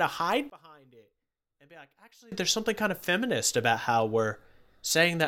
to hide behind it and be like, actually, there's something kind of feminist about how we're saying that